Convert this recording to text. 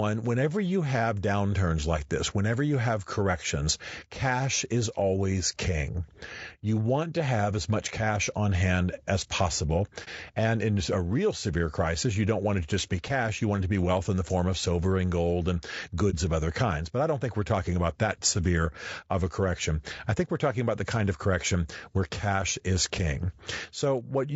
one, whenever you have downturns like this, whenever you have corrections, cash is always king. You want to have as much cash on hand as possible. And in a real severe crisis, you don't want it to just be cash. You want it to be wealth in the form of silver and gold and goods of other kinds. But I don't think we're talking about that severe of a correction. I think we're talking about the kind of correction where cash is king. So what